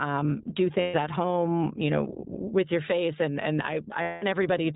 um, do things at home, you know, with your face. And and I, I everybody